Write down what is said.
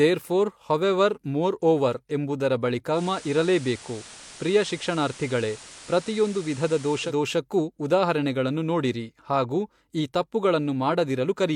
there four however moreover ಎಂಬುದರ ಬಳಿಕ comma ಇರಲೇಬೇಕು ಪ್ರಿಯ ಶಿಕ್ಷಣಾರ್ಥಿಗಳೇ ಪ್ರತಿಯೊಂದು ವಿಧದ ದೋಷಕ್ಕೂ ಉದಾಹರಣೆಗಳನ್ನು ನೋಡಿರಿ ಹಾಗು ಈ ತಪ್ಪುಗಳನ್ನು ಮಾಡದಿರಲು